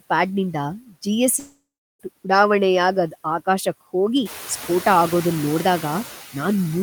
ಪ್ಯಾಡ್ನಿಂದ GSLV ಉಡಾವಣೆ ಯಾಗ್ ಅದ್ ಆಕಾಶಕ್ ಹೋಗಿ ಸ್ಫೋಟ ಆಗೋದನ್ ನೋಡ್ದಾಗ ನಾನ್